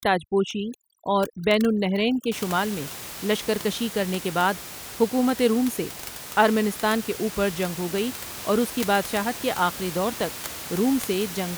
تاچ پوشی اور بین النہرین کے شمال میں لشکرکشی کرنے کے بعد حکومت روم سے ارمنستان کے اوپر جنگ ہوگئی اور اس کی بادشاہت کے آخری دور تک روم سے جنگ